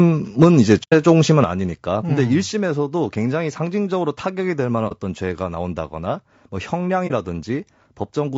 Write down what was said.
이제 최종심은 아니니까. 근데 음. 1심에서도 굉장히 상징적으로 타격이 될 만한 어떤 죄가 나온다거나 뭐 형량이라든지 법정